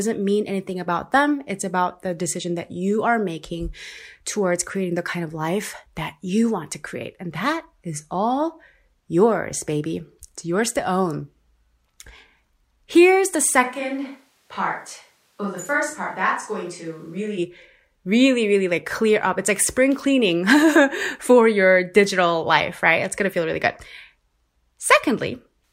doesn't mean anything about them. It's about the decision that you are making towards creating the kind of life that you want to create. And that is all yours, baby. It's yours to own. Here's the second part. Oh, the first part, that's going to really, really, really like clear up. It's like spring cleaning for your digital life, right? It's going to feel really good. Secondly,